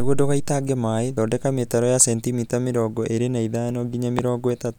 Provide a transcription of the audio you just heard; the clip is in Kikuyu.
Nĩguo ndũgaitange maĩ, thondeka mĩtaro ya sentimita mĩrongo ĩrĩ nĩ ithano nginya mĩrongo ĩtatu.